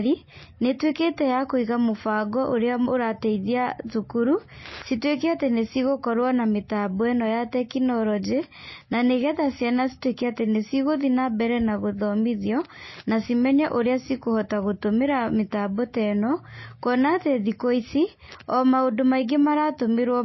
nĩ ĩtuĩkĩte ya kũiga mũbango ũrĩa ũrateithia thukuru, cituĩke atĩ nĩ cigũkorwo na mĩtambo ĩno ya tekinoronjĩ. Na nĩgetha ciana cituĩke atĩ nĩ cigũthiĩ na mbere na gũthomithio na cimenye ũrĩa cikũhota gũtũmĩra mĩtambo ta ĩno. Kuona atĩ thikũ ici o maũndũ maingĩ maratũmĩrwo